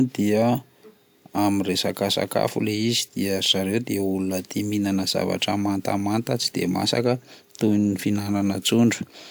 dia amin'ny miresaka sakafo le izy, dia zareo dia olona tia mihinana zavatra mantamanta tsy de masaka toin'ny fihinanana trondro,